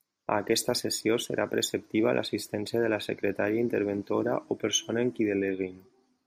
A aquesta sessió, serà preceptiva l'assistència de la Secretària-interventora o persona en qui deleguin.